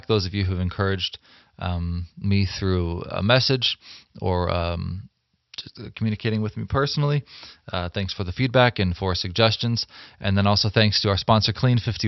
Those of you who have encouraged um, me through a message or um, uh, communicating with me personally. Uh, thanks for the feedback and for suggestions. And then also thanks to our sponsor,